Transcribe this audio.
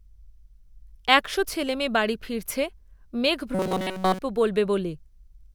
একশো ছেলেমেয়ে বাড়ি ফিরছে মেঘভ্রমণের গল্প বলবে বলে